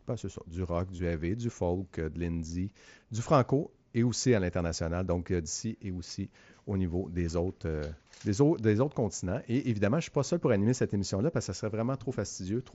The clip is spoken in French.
du rock, du heavy, du folk, euh, de l'indie, du franco et aussi à l'international, donc euh, d'ici et aussi au niveau des autres, des, autres continents. Et évidemment, je ne suis pas seul pour animer cette émission-là parce que ça serait vraiment trop fastidieux, trop